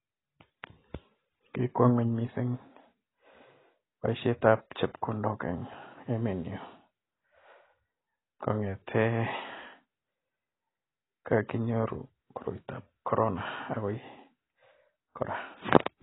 Kikwo ng'ony missing boishet ab chepkondok eng emet nyo. Kong'ete ko kakinyoru koroitab corona agoi kora.